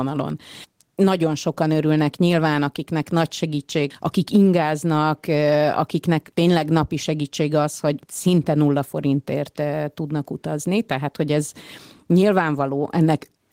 vonalon nagyon sokan örülnek nyilván, akiknek nagy segítség, akik ingáznak, akiknek tényleg napi segítség az, hogy szinte nulla forintért tudnak utazni, tehát hogy ez nyilvánvaló, ennek